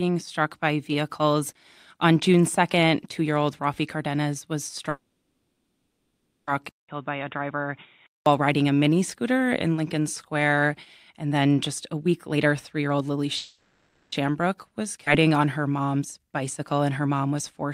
being struck by vehicles. On June 2nd, two year old Rafi Cardenas was struck and killed by a driver while riding a mini scooter in Lincoln Square. And then just a week later, three year old Lily Shambrook was riding on her mom's bicycle, and her mom was forced